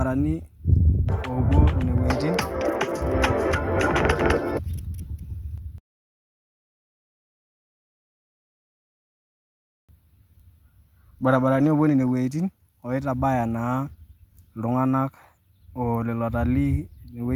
loopuo nene wueitin irbaribarani oopuo nene wueitin oitabaya naa iltung'anak oo lelo ewuei